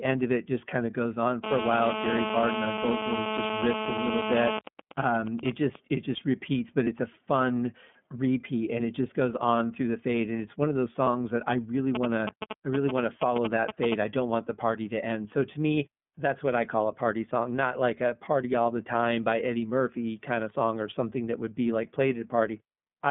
end of it just kind of goes on for a while gary barden on vocals just riffs a little bit um, it just it just repeats but it's a fun repeat and it just goes on through the fade and it's one of those songs that i really want to i really want to follow that fade i don't want the party to end so to me that's what I call a party song, not like a party all the time by Eddie Murphy kind of song or something that would be like played at a party. I'm